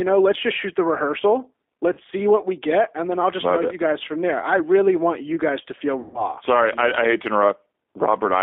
know. Let's just shoot the rehearsal. Let's see what we get, and then I'll just Love note it. you guys from there. I really want you guys to feel Sorry, I, I, hate to interrupt. Robert